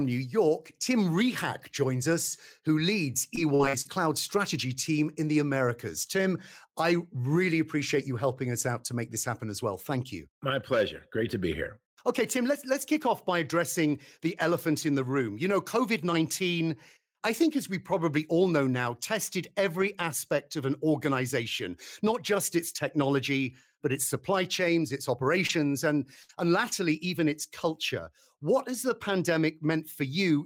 New York, Tim Rehack joins us, who leads EY's cloud strategy team in the Americas. Tim, I really appreciate you helping us out to make this happen as well. Thank you. My pleasure. Great to be here. Okay, Tim, let's let's kick off by addressing the elephant in the room. You know, COVID-19 I think, as we probably all know now, tested every aspect of an organization, not just its technology, but its supply chains, its operations, and, and latterly, even its culture. What has the pandemic meant for you